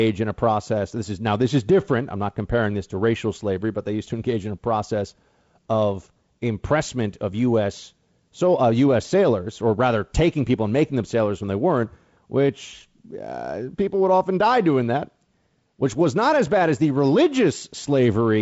in a process. This is now this is different. I'm not comparing this to racial slavery, but they used to engage in a process of impressment of U.S. so uh, U.S. sailors, or rather taking people and making them sailors when they weren't, which uh, people would often die doing that which was not as bad as the religious slavery